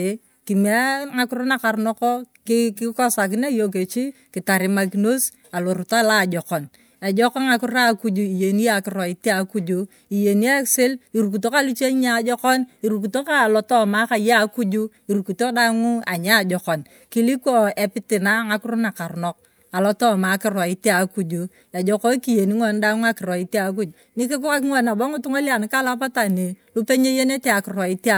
kimee ng’akiro, kikosakinia yong kechi kiterimakinos alorot aloajokon, ejok ng’akiro akuj iyeni yong akiroiti akuju, iyeni ekisil, irukito kaluche niajokon, irukito alotoma akai akuj kirukito daang’o aniajokon, kiliko epitina, ng’akiro nakaronok alotooma akiroit akuj ejoko kiyei ng’on daana akiroi akuj, nyikikok ng’on nabo ng’itung’a luanikalapatan lupenyeyenete akiroit